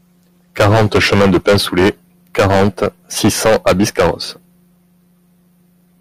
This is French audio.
quarante chemin de Pinsoulet, quarante, six cents à Biscarrosse